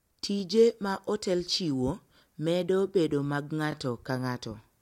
Tije ma otel chiwo, medo bedo mag ng'ato ka ng'ato.